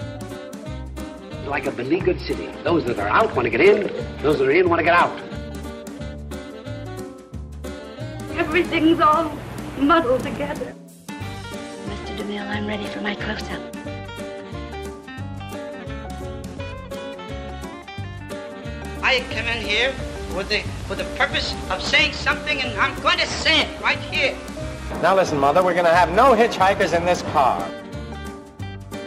Like a beleaguered city. Those that are out want to get in, those that are in want to get out. Everything's all muddled together. I'm ready for my close-up. I come in here with the, with the purpose of saying something, and I'm going to say it right here. Now listen, Mother, we're going to have no hitchhikers in this car.